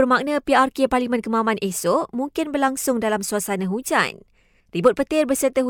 bermakna PRK Parlimen Kemaman esok mungkin berlangsung dalam suasana hujan. Ribut petir berserta